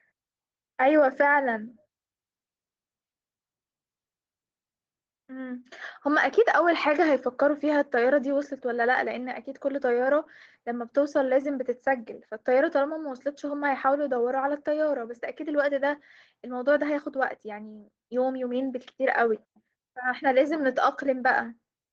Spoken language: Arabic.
أيوة فعلا مم. هما أكيد أول حاجة هيفكروا فيها الطيارة دي وصلت ولا لأ لأن أكيد كل طيارة لما بتوصل لازم بتتسجل فالطيارة طالما ما وصلتش هما هيحاولوا يدوروا على الطيارة بس أكيد الوقت ده الموضوع ده هياخد وقت يعني يوم يومين بالكتير قوي فاحنا لازم نتأقلم بقى